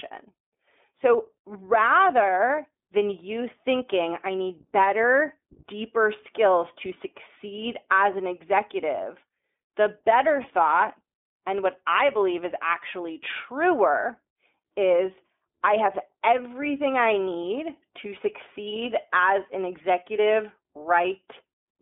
So rather than you thinking, I need better, deeper skills to succeed as an executive, the better thought, and what I believe is actually truer, is I have everything I need to succeed as an executive right